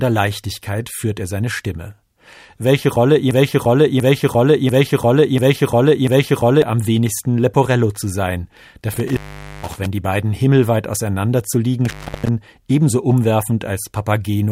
Leichtigkeit führt er seine Stimme. Welche Rolle ihm er am wenigsten Leporello zu sein. Dafür wenn die beiden himmelweit auseinander zu liegen ebenso umwerfend als Papageno